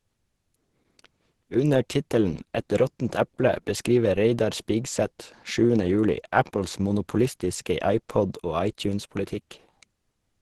Under tittelen "Et råttent eple" beskriver Reidar Spigseth 7. juli Apples monopolistiske iPod- og iTunes-politikk.